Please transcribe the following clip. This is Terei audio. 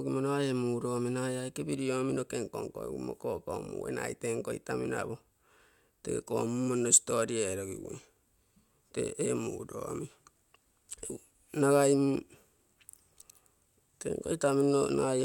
gogimogo ee aike pirio omi nko-nko-gimo tege kokomungui, nagai tenko itamino apa tege kommo stori eerogigui tee ee muro omi, egu nagai mm tenko itamino nagai